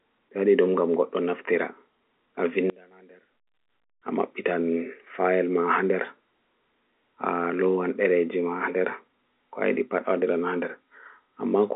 dadi dum gamgot dun naftira alvinda nander ama pitan fael mahander aloan eleji mahander kwaileipat order nander ama